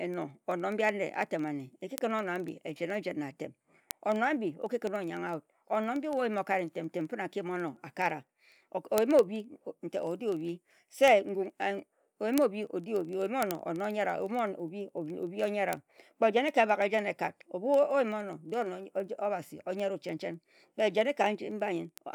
e-kan-na. Ekpin-na-a kpin na atem. Onor en-bi we oyim, o-kare ntem, onor am-bi na ntem a-ki yem a-kari-wa. Oyim obhi, obhi o-yeriwa, oyim onor, onor-o-yeri-wa. De-e onor Obasi o-yeri wut chen-chen. De-e